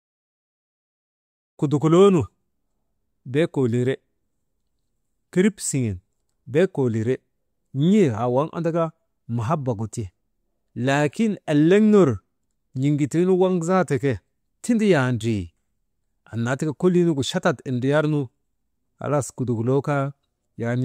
Tek damin yom kudukuloonun bee koolire kirip siŋen bee koolire n̰ee haa waŋ andaka mahabagu ti lakin eleŋ ner n̰iŋgutuunu waŋ zaata ke tindiyaa ndrii annaa taka kulu muŋgu chatat indriyarnu halas kudukuloo kaa yaanii